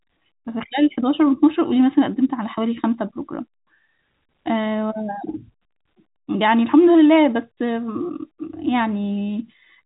ففي خلال 11 و 12 قولي مثلا قدمت على حوالي خمسة بروجرام آه، يعني الحمد لله بس آم، يعني